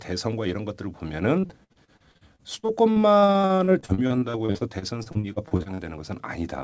대선과 이런 것들을 보면은 수도권만을 점유한다고 해서 대선 승리가 보장이 되는 것은 아니다.